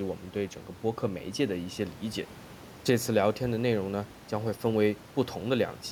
我们对整个播客媒介的一些理解。这次聊天的内容呢将会分为不同的两